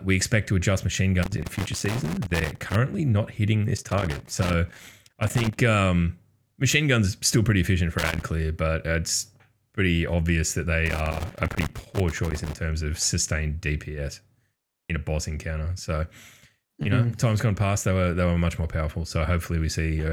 we expect to adjust machine guns in a future season. They're currently not hitting this target, so I think um, machine guns still pretty efficient for ad clear, but it's pretty obvious that they are a pretty poor choice in terms of sustained DPS in a boss encounter. So you know, mm-hmm. time's gone past. They were they were much more powerful. So hopefully we see a